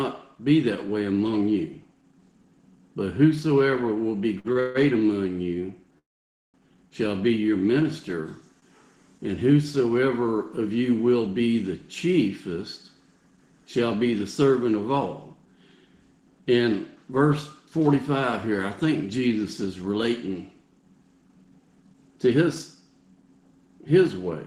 not be that way among you. But whosoever will be great among you, shall be your minister, and whosoever of you will be the chiefest shall be the servant of all. In verse 45 here, I think Jesus is relating to his, his way.